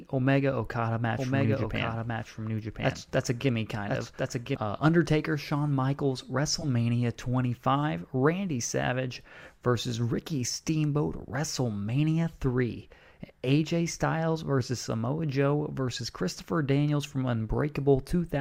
Omega Okada match from New Japan. That's that's a gimme kind of. Uh, Undertaker, Shawn Michaels, WrestleMania 25, Randy Savage versus Ricky Steamboat, WrestleMania 3. AJ Styles versus Samoa Joe versus Christopher Daniels from Unbreakable